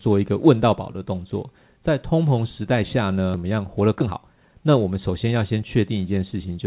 做一个问到宝的动作。在通膨时代下呢，么样活得更好？那我们首先要先确定一件事情，就